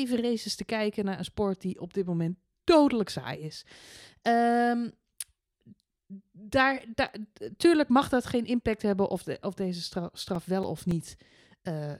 races te kijken naar een sport die op dit moment dodelijk saai is. Ehm, daar, daar, tuurlijk mag dat geen impact hebben of, of deze straf, wel of niet eh, eh,